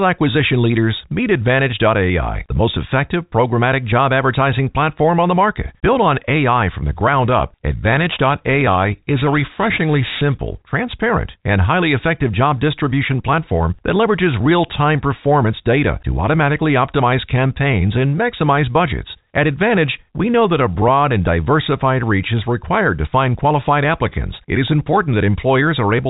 acquisition leaders, meet Advantage.ai, the most effective programmatic job advertising platform on the market. Built on AI from the ground up, Advantage.ai is a refreshingly simple, transparent, and highly effective job distribution platform that leverages real time performance data to automatically optimize campaigns and maximize budgets. At Advantage, we know that a broad and diversified reach is required to find qualified applicants. It is important that employers are able